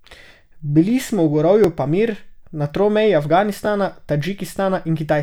Bili smo v gorovju Pamir na tromeji Afganistana, Tadžikistana in